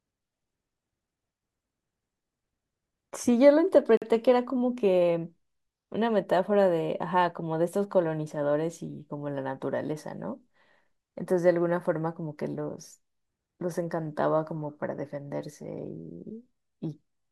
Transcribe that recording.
Sí, yo lo interpreté que era como que una metáfora de, ajá, como de estos colonizadores y como la naturaleza, ¿no? Entonces, de alguna forma, como que los, los encantaba como para defenderse y, y